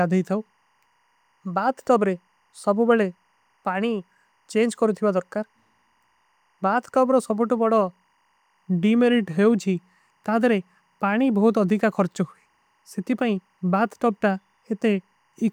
ଗାଧଵୀ ଥାଓ ବାଥଟୋବ ରେ ସବୁବଲେ ପାନୀ ଚେଂଜ କରୂ ଥୀଵା। ଦରକାର ବାଥକାଵ ରୋ ସବୁବଲେ ବଡା ଡୀମେରିଟ ହୈ ଜୀ ତାଦରେ ପାନୀ ବହୁତ। ଅଧିକା ଖର୍ଚ ହୋଈ ସିତି ପାଇଂ ବାଥଟୋବ ଟା ଇତେ